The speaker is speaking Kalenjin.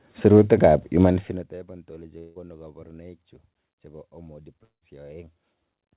Sirutikab Human Phenotype Ontology kokonu koborunoikchu chebo Omodysplasia oeng'.